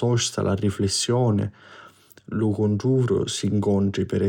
sosta, la riflissioni, lu cunfruntu si ncontri, pi